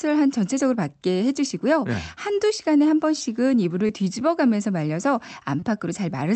한 전체적으로 받게 해주시고요. 네. 한두 시간에 한 번씩은 이불을 뒤집어가면서 말려서 안팎으로 잘 마를